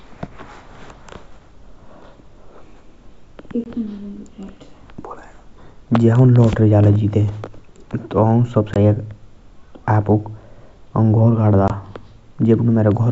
जा और लॉटरी जाला जिते और सबसे अज्ञाग घर गढ़था। जपुंदे मेरे घरवाले